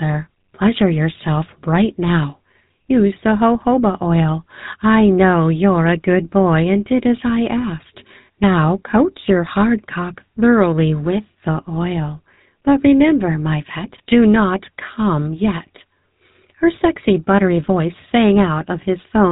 Pleasure yourself right now. Use the jojoba oil. I know you're a good boy and did as I asked. Now coat your hard cock thoroughly with the oil. But remember, my pet, do not come yet. Her sexy, buttery voice sang out of his phone,